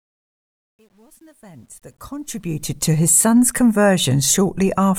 It was an event that contributed to his son's conversion shortly